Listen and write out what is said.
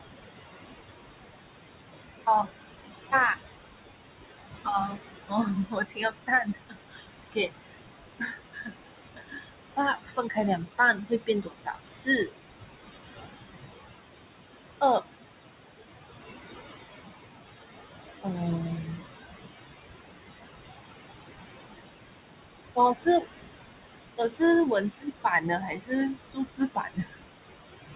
哦，爸，哦哦，我听到蛋。OK，把分开两半会变多少？四二，嗯，哦是。呃，是文字版的还是数字版的？